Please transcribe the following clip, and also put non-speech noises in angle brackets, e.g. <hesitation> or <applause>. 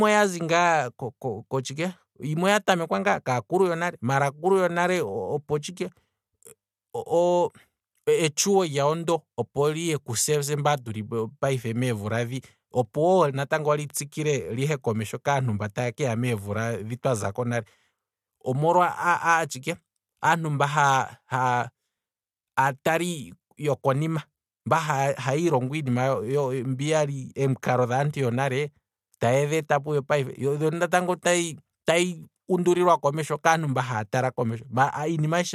oyazi ngaa kotshike, yop yimwe oya tamekwa ngaa kaa kulu yonale, maala akulu yonale opo etshuwo lyawo liye kuse mba tulipo payife meemvula dhi, opo natango litsikile lihe komesho kaantu mba taya meemvula dhi twazako nale omolwa aatshike, omolwa aantu ha- ha aatali yokonima, <hesitation> mba haya ilongo omikalo dhaantu yonale, mono natango tayi tayi undulilwa komesho kaantu mba haya tala komesho, iinima ayishe